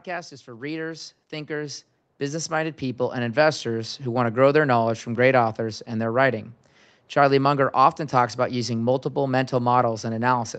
podcast is for readers, thinkers, business minded people, and investors who want to grow their knowledge from great authors and their writing. Charlie Munger often talks about using multiple mental models and analysis.